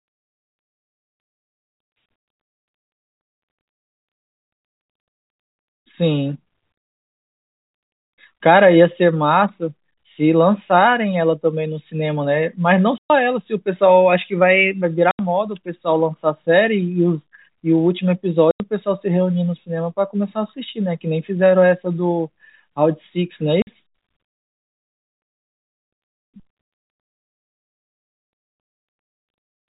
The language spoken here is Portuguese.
Sim. Cara, ia ser massa se lançarem ela também no cinema, né? Mas não só ela, se o pessoal acho que vai, vai virar moda o pessoal lançar a série e, os, e o último episódio o pessoal se reunir no cinema para começar a assistir, né? Que nem fizeram essa do Round Six, não é isso?